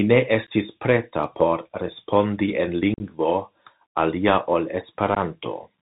ne estis preta por respondi en lingvo alia ol Esperanto.